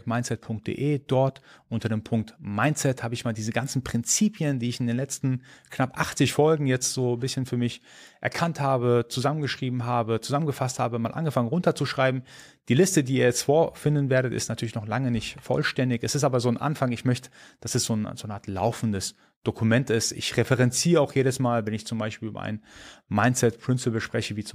www.projectmindset.de. Dort unter dem Punkt Mindset habe ich mal diese ganzen Prinzipien, die ich in den letzten knapp 80 Folgen jetzt so ein bisschen für mich erkannt habe, zusammengeschrieben habe, zusammengefasst habe, mal angefangen runterzuschreiben. Die Liste, die ihr jetzt vorfinden werdet, ist natürlich noch lange nicht vollständig. Es ist aber so ein Anfang. Ich möchte, dass es so, ein, so eine Art laufendes Dokument ist. Ich referenziere auch jedes Mal, wenn ich zum Beispiel über ein Mindset Principle spreche, wie zum